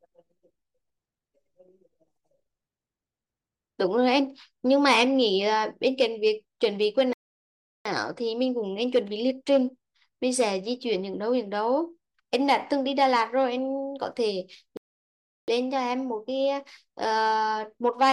Đúng rồi em, nhưng mà em nghĩ là bên cạnh việc chuẩn bị quần áo thì mình cũng nên chuẩn bị lịch trình. Mình sẽ di chuyển những đâu những đâu. Em đã từng đi Đà Lạt rồi, em có thể lên cho em một cái ờ, một vài